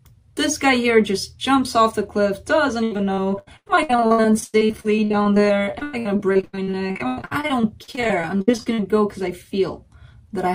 this guy here just jumps off the cliff, doesn't even know, am I gonna land safely down there? Am I gonna break my neck? Am I, I don't care. I'm just gonna go because I feel that I